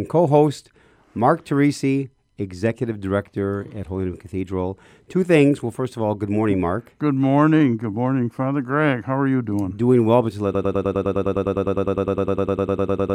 co-host Mark Teresi, executive director at Holy Name Cathedral. Two things. Well, first of all, good morning, Mark. Good morning. Good morning, Father Greg. How are you doing? Doing well, but to let